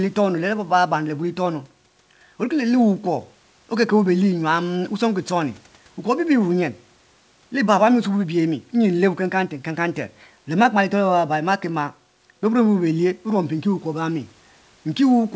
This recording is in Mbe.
lito nu le baba ba ba ari leba litonu onkilele wukuo okekebu belie nyuam wuetchong ko etelong wubible wuyin, obuam lue wubible mi nyi lue nlebo kan kan nten, le ma lito leba ema ki mal, beburo mibuo belie nuruong mpi ki wukuo obami, nki wukuo,